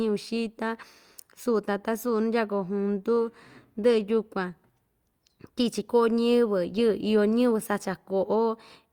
ñiyɨvɨ xita suꞌu tata suꞌu nuu ndya kojuntu ndɨꞌɨ yukuan tyiꞌi‑chi koꞌo ñiyɨvɨ yɨ iyo ñiyɨvɨ sacha koꞌo